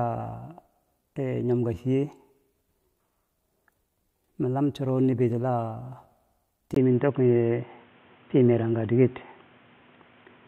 e nyomka fiye milam choro niber dila teemi dokkenye fiye merangka diket